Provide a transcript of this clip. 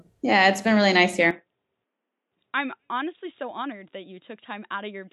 yeah, it's been really nice here. I'm honestly so honored that you took time out of your